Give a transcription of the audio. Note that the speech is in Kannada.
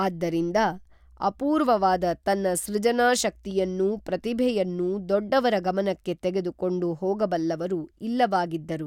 ಆದ್ದರಿಂದ ಅಪೂರ್ವವಾದ ತನ್ನ ಸೃಜನಾಶಕ್ತಿಯನ್ನೂ ಪ್ರತಿಭೆಯನ್ನೂ ದೊಡ್ಡವರ ಗಮನಕ್ಕೆ ತೆಗೆದು ಕೊಂಡು ಹೋಗಬಲ್ಲವರು ಇಲ್ಲವಾಗಿದ್ದರು